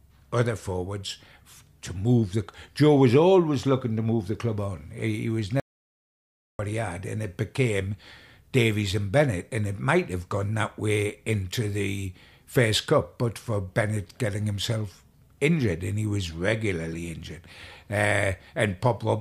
other forwards to move the. Joe was always looking to move the club on. He, he was never what he had, and it became Davies and Bennett, and it might have gone that way into the Fairs Cup, but for Bennett getting himself injured, and he was regularly injured uh, and Pop